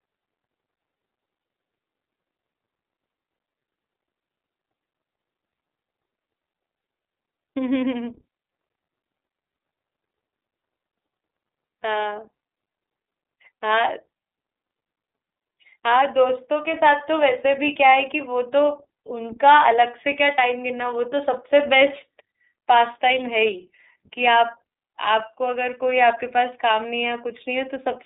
हम्म। हाँ हाँ हाँ दोस्तों के साथ तो वैसे भी क्या है कि वो तो उनका अलग से क्या टाइम गिनना वो तो सबसे बेस्ट पास टाइम है ही कि आप आपको अगर कोई आपके पास काम नहीं है कुछ नहीं है तो सबसे